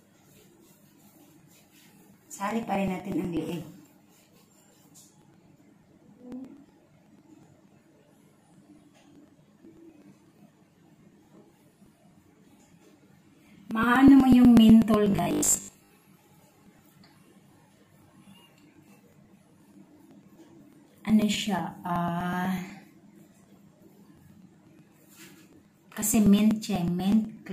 sali pa rin natin ang liig. Maano mo yung mentol guys. Ano siya? Ah... Uh, kasi mint siya, mint